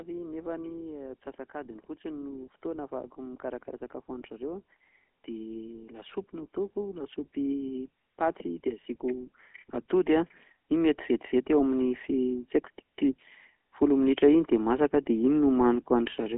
nefany antsasak'adiny fotsiny no fotoana ahafahako mikarakara sakafo azy ireo, dia lasopy no hataoko, lasopy paty dia asiako atody, iny mety vetivety eo amin'ny fi- tsy haiko, mety folo minitra eo iny dia masaka dia iny no homaniko hoan-dry zareo.